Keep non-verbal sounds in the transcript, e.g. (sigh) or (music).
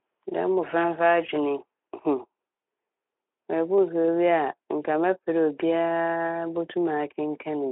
Dɛm Mbofra Mfa Adwen yi, (hesitation) Ɔyɛ buukuu bi a nkɛ mɛpɛ dɛ obi a botum akenkann